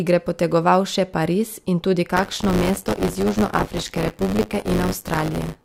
igre potegoval še Pariz in tudi kakšno mesto iz Južnoafriške republike in Avstralije.